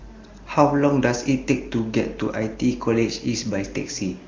How Long Does IT Take to get to I T E College East By Taxi